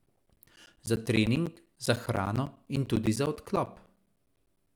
Za trening, za hrano in tudi za odklop.